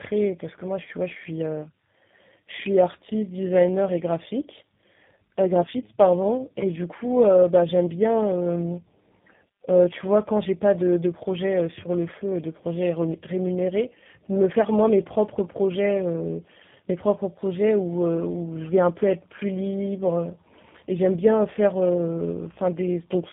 créer. Parce que moi, je, tu vois, je suis, euh, Je suis artiste, designer et graphique, euh, graphiste, pardon. Et du coup, euh, bah, j'aime bien euh, euh, tu vois, quand j'ai pas de, de projet euh, sur le feu, de projet remu- rémunéré, me faire moi mes propres projets, euh, mes propres projets où, euh, où je vais un peu être plus libre. euh, Et j'aime bien faire, euh, enfin des, donc